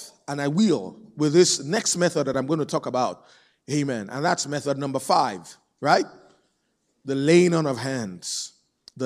and I will with this next method that I'm going to talk about. Amen. And that's method number five, right? The laying on of hands. The